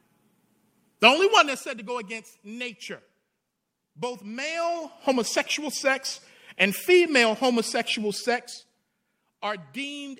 The only one that's said to go against nature. Both male homosexual sex and female homosexual sex are deemed